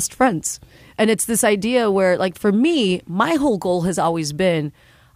friends. And it's this idea where like for me, my whole goal has always been